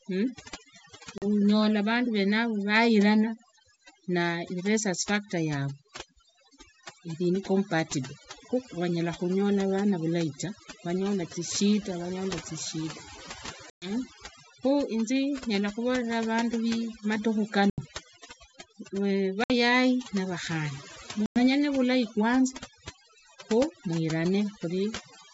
unyola vandu venavo vairana rhesus factor yavo iri compatible khu vanyala khunyola vana vulai ta. vanyola zishida vanyola zishida khu izi nyarakhuvoleta vandu vumadhikhu ganu. vayai navakhana. mumanyane vulai kwanza. khu mwivane khan